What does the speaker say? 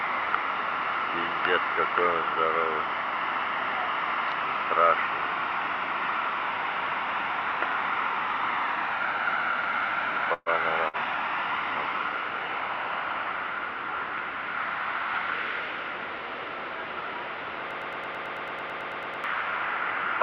Пиздец, какой он здоровый. страшный.